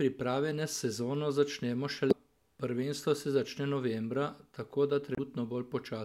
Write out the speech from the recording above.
priprave na sezono začnemo šele prvenstvo se začne novembra, tako da trenutno bolj počasi.